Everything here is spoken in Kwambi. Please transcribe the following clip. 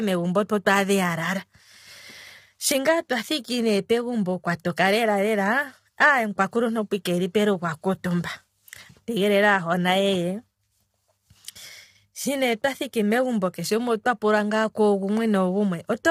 megumbo taadhe yalala, shi ngaa twathiki ne pegumbo kwa toka lela lela, aye omukwakuluntu opoike eli pelugo akuutumba, a tegelela aahona yeye, shi nee twa thiki megumbo keshe gumwe ota pulwa ngaa koogumwe noogumwe,